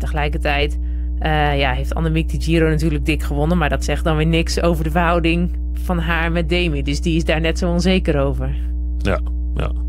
tegelijkertijd eh, ja, heeft Annemiek die Giro natuurlijk dik gewonnen. Maar dat zegt dan weer niks over de verhouding van haar met Demi. Dus die is daar net zo onzeker over. Ja, ja.